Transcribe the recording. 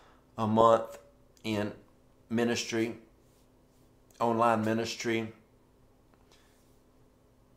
a month in ministry, online ministry.